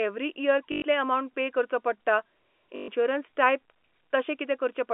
every year कितले amount pay करचो पडटा, इन्शुरंस टायप तशें कितें करचें